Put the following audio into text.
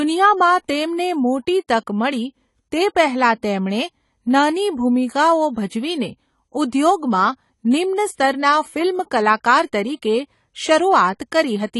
દુનિયામાં તેમને મોટી તક મળી તે પહેલાં તેમણે નાની ભૂમિકાઓ ભજવીને ઉદ્યોગમાં નિમ્ન સ્તરના ફિલ્મ કલાકાર તરીકે શરૂઆત કરી હતી.